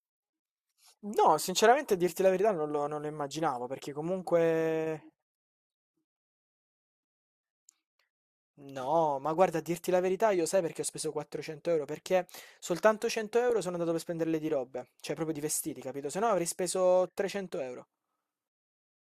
No, sinceramente a dirti la verità non lo, non lo immaginavo, perché comunque... No, ma guarda, a dirti la verità, io sai perché ho speso 400 euro, perché soltanto 100 euro sono andato per spenderle di robe, cioè proprio di vestiti, capito? Se no avrei speso 300 euro.